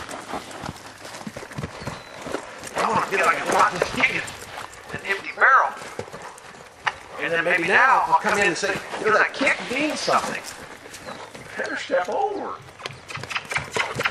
want to feel like a rotten chicken, an empty barrel. And, and then, maybe, maybe now I'll come in and say, you know, that kick means something. Better step over.